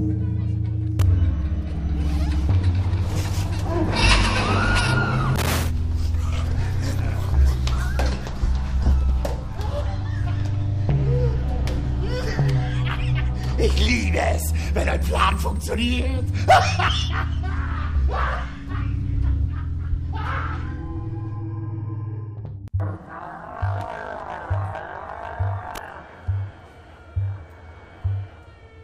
Oriente.